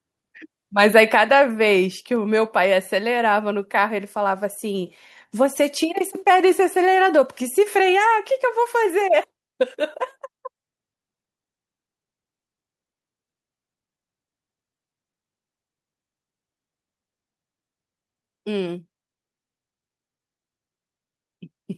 Mas aí cada vez que o meu pai acelerava no carro, ele falava assim: Você tira esse pé desse acelerador, porque se frear, o que que eu vou fazer? Hum,